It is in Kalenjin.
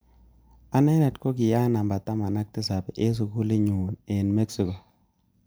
Anendet ko ki a namba taman ak tisab eng sukulit nyu eng Mexico.